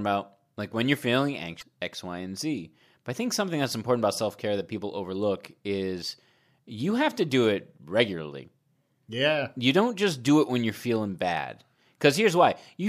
about like when you're feeling anxious, X, Y, and Z but I think something that's important about self care that people overlook is you have to do it regularly. Yeah. You don't just do it when you're feeling bad. Because here's why you